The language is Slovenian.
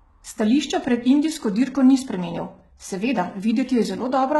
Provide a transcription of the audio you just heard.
Stališča pred indijsko dirko ni spremenil: "Seveda, videti je zelo dobro,